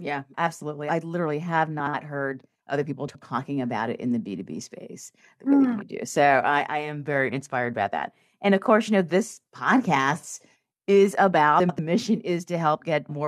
Yeah, absolutely. I literally have not heard other people talking about it in the B2B space the way that hmm. you do. So I, I am very inspired by that. And of course, you know, this podcast is about the mission is to help get more